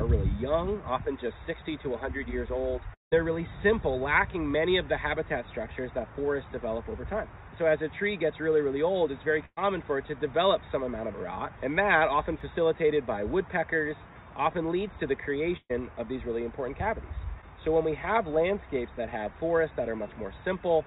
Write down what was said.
really young, often just 60 to 100 years old, they're really simple, lacking many of the habitat structures that forests develop over time. So as a tree gets really, really old, it's very common for it to develop some amount of rot, and that often facilitated by woodpeckers, often leads to the creation of these really important cavities. So when we have landscapes that have forests that are much more simple